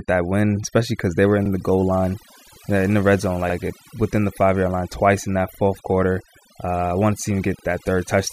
that win, especially because they were in the goal line, uh, in the red zone, like it, within the five yard line twice in that fourth quarter. Uh, I wanted to see him get that third touchdown.